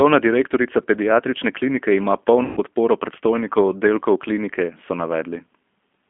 direktorica pediatrične klinike ima polno podporo predstojnikov oddelkov klinike, so navedli.